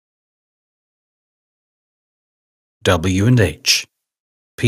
W&H